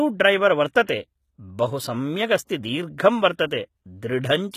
screwdriver वर्तते, बहु सम्यगस्ति दीर्घं वर्तते, दृढञ्च